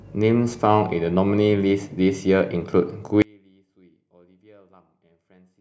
names found in the nominees' list this year include Gwee